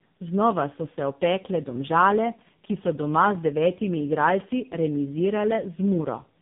Znova so se opekle Domžale, ki so doma z devetimi igralci remizirale z Muro.